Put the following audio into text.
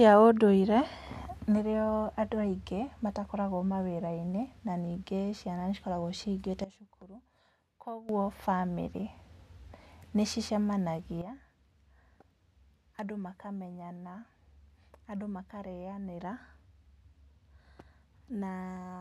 cia ũndũire, nĩrĩo andũ aingĩ matakoragwo mawĩrainĩ, na ningĩ ciana cikoragwo cihingĩte cukuru, koguo namĩrĩ nĩcicemanagia, andũ makamenyana, andũ makarĩanĩra, na